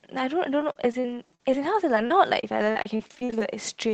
I don't I don't know as in as in how to say now like if I like that I can feel like it's strained